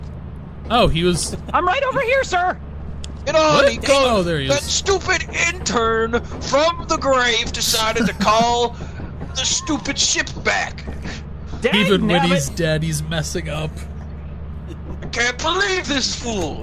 Oh, he was. I'm right over here, sir. Get on, he Oh, there he that is. stupid intern from the grave decided to call the stupid ship back. Dang Even when he's dead, he's messing up. I can't believe this fool.